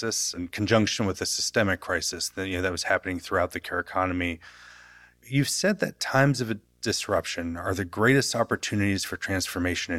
in conjunction with a systemic crisis that you know that was happening throughout the care economy. You've said that times of disruption are the greatest opportunities for transformation and